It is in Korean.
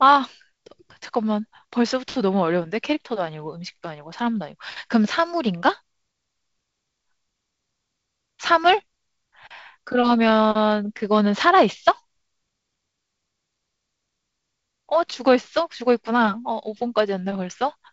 아, 잠깐만. 벌써부터 너무 어려운데? 캐릭터도 아니고, 음식도 아니고, 사람도 아니고. 그럼 사물인가? 사물? 그러면 그거는 살아있어? 어, 죽어있어? 죽어있구나. 어, 5번까지였네 벌써?